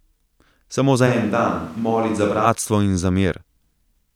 Samo za en dan, molit za bratstvo in za mir.